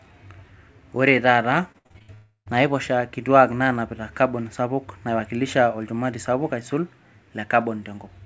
Ore taata, naiposha kituak naanapita kabon sapuk naiwakilisha olchumati sapuk aisul le kabon tenkop.